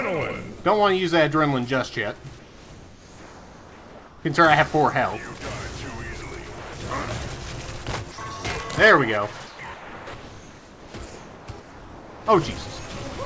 Don't want to use that adrenaline just yet. Consider I have four health. There we go. Oh Jesus.